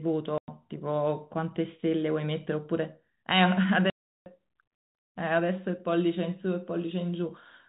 voto, tipo quante stelle vuoi mettere, oppure... Eh, adesso è eh, adesso è pollice in su e pollice in giù.